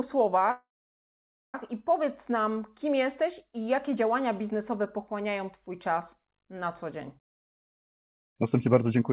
słowach i powiedz nam, kim jesteś i jakie działania biznesowe pochłaniają Twój czas na co dzień. Następnie bardzo dziękuję,